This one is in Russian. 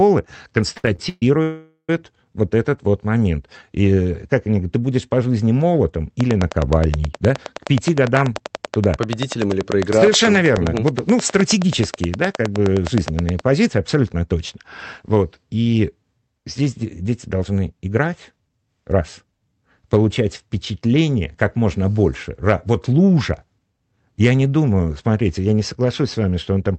констатируют вот этот вот момент. И, э, как они говорят, ты будешь по жизни молотом или наковальней. Да? К пяти годам туда. Победителем или проигравшим. Совершенно верно. Угу. Вот, ну, стратегические, да, как бы жизненные позиции, абсолютно точно. Вот. И здесь дети должны играть, раз, получать впечатление как можно больше. Раз. Вот лужа, я не думаю, смотрите, я не соглашусь с вами, что он там